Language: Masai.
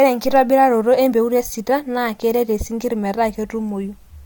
ore enkitobiraroto empeut esita naa keret isinkir metaa ketumoyu